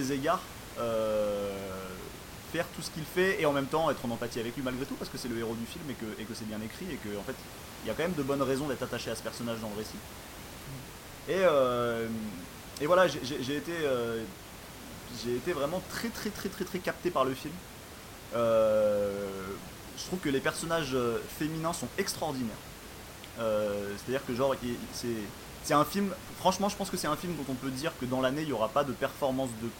des égards. faire tout ce qu'il fait et en même temps être en empathie avec lui malgré tout parce que c'est le héros du film et que, et que c'est bien écrit et que en fait il y a quand même de bonnes raisons d'être attaché à ce personnage dans le récit. Et, euh, et voilà, j'ai été, euh, j'ai été vraiment très très très très très capté par le film. Euh, je trouve que les personnages euh, féminins sont extraordinaires. Euh, C'est-à-dire que genre c'est c'est un film. Franchement, je pense que c'est un film dont on peut dire que dans l'année il y aura pas de performance de